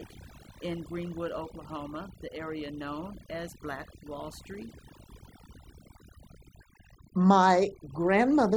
in Greenwood, Oklahoma, the area known as Black Wall Street? My grandmother